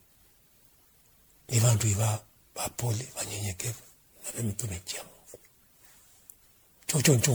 nivandu wiva papoli va nyenyekevu nave mtumikia mungu mchocho njo